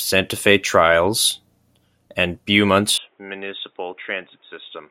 Santa Fe Trails and Beaumont Municipal Transit System.